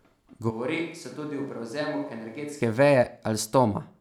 Govori se tudi o prevzemu energetske veje Alstoma.